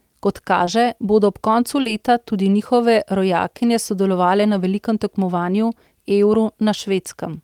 Kot kaže, bodo ob koncu leta tudi njihove rojakinje sodelovale na velikem tekmovanju, euru na Švedskem.